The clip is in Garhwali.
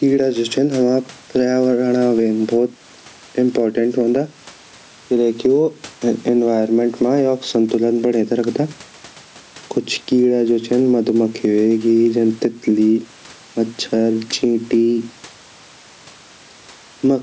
कीड़ा जु छिन हमा प्रयावरंडा वेन भोत अच्छा वांडा किलेकी उ एनवायरनमेंट मा योक संतुलन बड़े ते राख्दा कुछ कीड़ा जु छिन मधुमखी वेगि मछर ,चींटी,